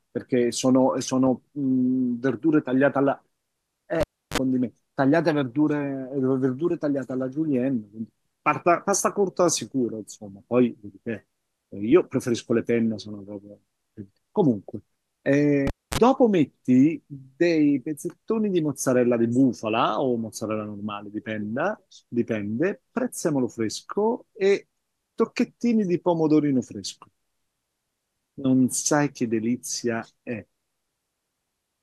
perché sono, sono, mh, verdure tagliate alla... È, condimento. Tagliate verdure, verdure tagliate alla julienne, quindi parta- pasta corta sicuro, insomma. Poi, vedi te, eh, io preferisco le penne, sono proprio... eh, Comunque, eh, dopo metti dei pezzettoni di mozzarella di bufala o mozzarella normale, dipenda, dipende, prezzemolo fresco e tocchettini di pomodorino fresco. Non sai che delizia è.